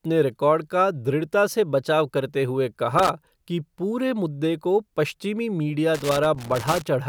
अपने रिकॉर्ड का दृढ़ता से बचाव करते हुए कहा कि पूरे मुद्दे को पश्चिमी मीडिया द्वारा बढ़ा चढ़ाकर